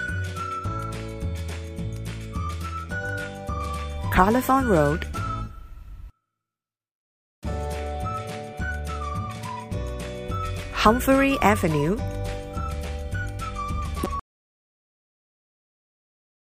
Carnarvon Road Humphrey Avenue,